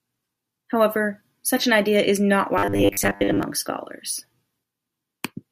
However, such an idea is not widely accepted among scholars.